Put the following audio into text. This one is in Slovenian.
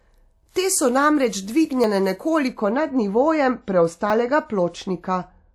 Te so namreč dvignjene nekoliko nad nivojem preostalega pločnika.